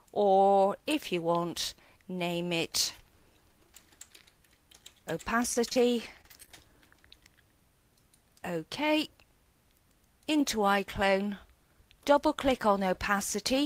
or if you want, name it opacity, OK, into iClone, double click on opacity